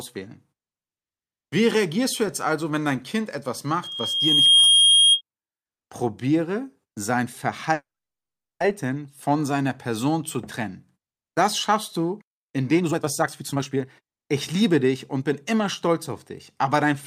auswählen. Wie reagierst du jetzt also, wenn dein Kind etwas macht, was dir nicht passt? Probiere, sein Verhalten von seiner Person zu trennen das schaffst du, indem du so etwas sagst wie zum Beispiel, ich liebe dich und bin immer stolz auf dich, aber dein